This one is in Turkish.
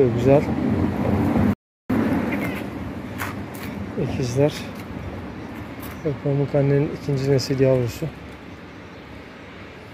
güzel. İkizler. Pamuk annenin ikinci nesil yavrusu.